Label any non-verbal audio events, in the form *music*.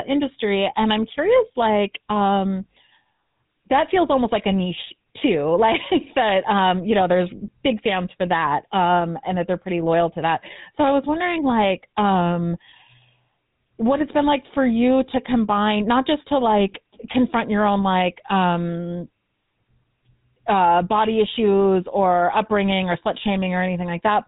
industry and i'm curious like um that feels almost like a niche too *laughs* like that um you know there's big fans for that um and that they're pretty loyal to that so i was wondering like um what it's been like for you to combine not just to like confront your own like um uh, body issues or upbringing or slut shaming or anything like that,